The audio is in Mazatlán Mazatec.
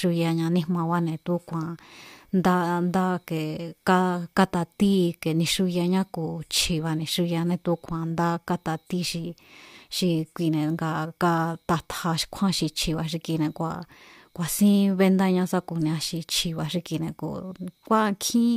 ni̱xuyaña níjmabáne̱ tu̱úku̱a̱n ndá ndá ke ká kátatí ike ni̱xuyañá ku̱ chji̱ba̱ ni̱xuyañá tu̱úku̱a̱n ndá kátatí xi xi kuine̱ nga ká tatja kjúan xi chji̱ba̱ xi kine̱ kua̱ ku̱a̱sín béndáña sá ku̱nia xi chji̱ba̱ xi kine̱ ku̱ kua̱ nkjín,